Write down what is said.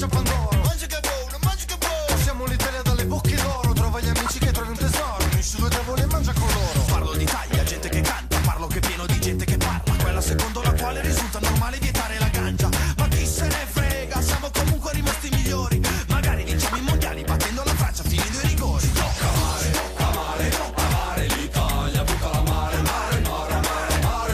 pandoro Mangia che buono, mangia che buono Siamo l'Italia dalle bocche d'oro, trova gli amici che trovi un tesoro Unisci due tavole e mangia con loro Parlo d'Italia, gente che canta, parlo che è pieno di gente che parla Quella secondo la quale risulta normale vietare la ganja Ma chi se ne frega